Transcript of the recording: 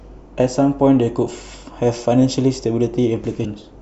at some point they could have financially stability implications